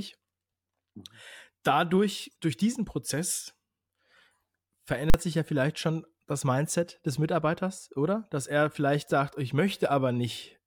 Dadurch, durch diesen Prozess verändert sich ja vielleicht schon das Mindset des Mitarbeiters, oder? Dass er vielleicht sagt, ich möchte aber nicht